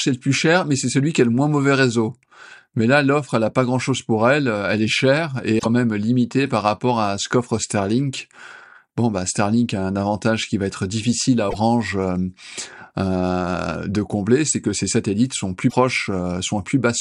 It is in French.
c'est le plus cher, mais c'est celui qui a le moins mauvais réseau. Mais là, l'offre, elle n'a pas grand-chose pour elle. Elle est chère et même limitée par rapport à ce qu'offre Starlink. Bon, bah, Starlink a un avantage qui va être difficile à Orange de combler, c'est que ses satellites sont plus proches, sont à plus basse